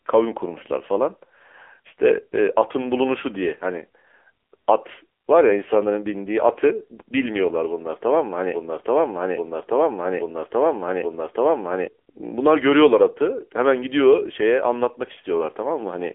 kavim kurmuşlar falan. İşte e, atın bulunuşu diye hani at var ya insanların bindiği atı bilmiyorlar bunlar tamam mı? Hani bunlar görüyorlar atı. Hemen gidiyor şeye anlatmak istiyorlar tamam mı? Hani